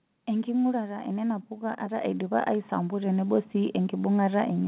Enking'uarata enena puka ata indipa aisampu tenebo sii enkibung'ata enye.